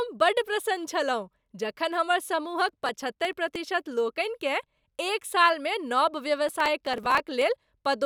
बड्ड प्रसन्न छलहुँ जखन हमर समूहक पचहत्तरि प्रतिशत लोकनिकेँ एक सालमे नव व्यवसाय करबाक लेल